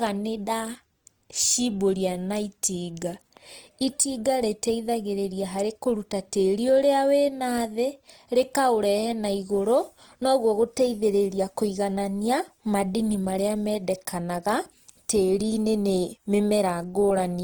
nĩ ndacimbũria na itinga, itinga rĩteithagĩrĩria harĩ kũruta tĩri ũrĩa wĩ na thĩ, rĩkaũrehe na igũrũ, nogwo gũteithĩrĩria kũiganania mandini marĩa mendekanaga tĩri-inĩ nĩ mĩmera ngũrani